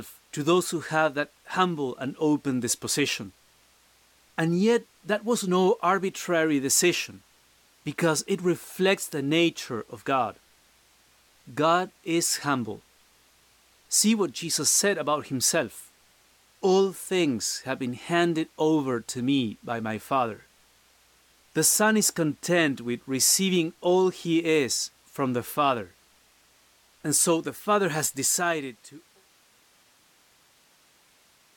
to those who have that humble and open disposition. And yet, that was no arbitrary decision, because it reflects the nature of God. God is humble. See what Jesus said about himself All things have been handed over to me by my Father. The Son is content with receiving all he is from the Father. And so the Father has decided to open his heart to those who reflect